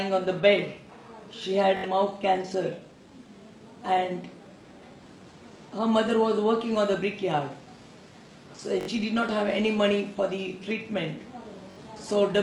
on the bed. She had mouth cancer and her mother was working on the brickyard. So she did not have any money for the treatment. So